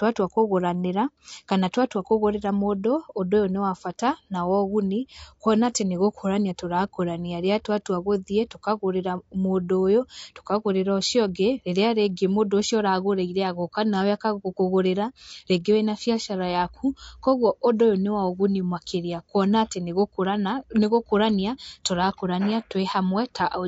twatua kũgũranĩra kana twatua kũgũrĩra mũndũ, ũndũ ũyũ nĩ wa bata na woguni kuona atĩ nĩ gũkũrania tũrakũrania rĩrĩa twatua gũthiĩ, tũkagũrĩra mũndũ ũyũ, tũkagũrĩra ũcio ũngĩ, rĩrĩa rĩngĩ mũndũ ũcio ũragũrĩire agoka onawe agakũgũrĩra rĩngĩ wĩna biacara yaku koguo ũndũ ũyũ nĩ woguni makĩrĩa kuona atĩ nĩ gũkũrania tũrakũrania twĩ hamwe ta